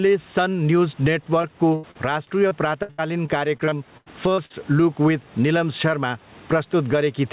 उनले Sun News नेटवर्कको राष्ट्रिय प्रातकालिन कार्यक्रम first look with Nilam Sharma प्रस्तुत गरेकी